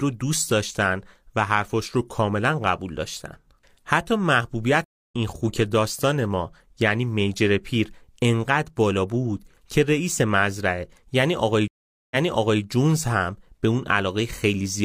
رو دوست داشتن و حرفش رو کاملا قبول داشتن حتی محبوبیت این خوک داستان ما یعنی میجر پیر انقدر بالا بود که رئیس مزرعه یعنی آقای جونز هم به اون علاقه خیلی زیادی